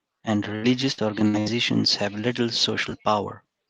and religious organizations have little social power.